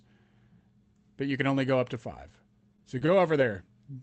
But you can only go up to five. So go over there.